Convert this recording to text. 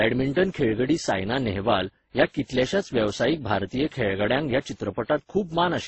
badminton खेळगडी सायना नेहवाल ह्या कितल्याशाच वेवसायीक भारतीय खेळगड्यांक ह्या चित्रपटांत खूब मान